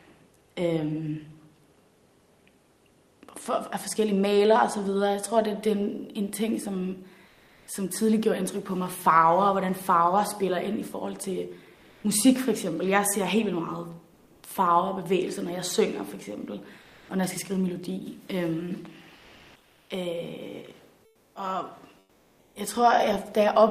øhm, for, af forskellige maler og så videre. Jeg tror, det, det er en, en ting, som, som tidligt gjorde indtryk på mig. Farver, og hvordan farver spiller ind i forhold til musik for eksempel. Jeg ser helt vildt meget farver og bevægelser, når jeg synger for eksempel, og når jeg skal skrive melodi. Øhm, øh, og jeg tror, jeg, da jeg